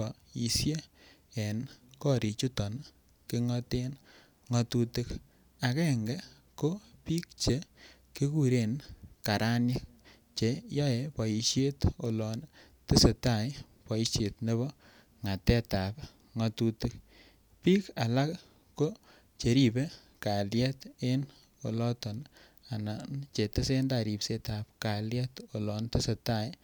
boisye en korichuto kingaten ng'atutik miten bik Che kekuren karanyek Che yoe boisiet olon tesetai boisiet nebo ngatetab ng'atutik bik bik alak ko cheribe kalyet en oloto Anan Che tesetai ripset ab kalyet olon tesetai